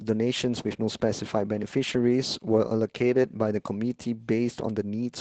donations with no specified beneficiaries were allocated by the committee based on the needs